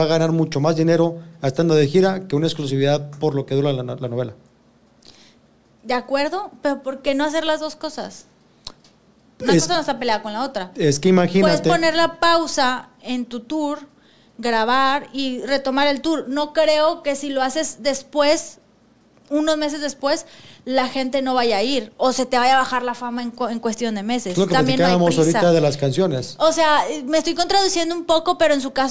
a ganar mucho más dinero estando de gira que una exclusividad por lo que dura la, la novela. De acuerdo, pero ¿por qué no hacer las dos cosas? Una cosa no está peleada con la otra. Es que imagínate. Puedes poner la pausa en tu tour, grabar y retomar el tour. No creo que si lo haces después, unos meses después, la gente no vaya a ir o se te vaya a bajar la fama en, cuestión de meses. También no hay prisa. ahorita de las canciones. O sea, me estoy contradiciendo un poco, pero en su caso